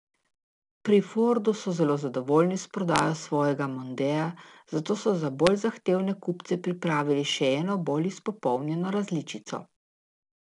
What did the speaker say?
Pri Fordu so zelo zadovoljni s prodajo svojega mondea, zato so za bolj zahtevne kupce pripravili še eno bolj izpopolnjeno različico.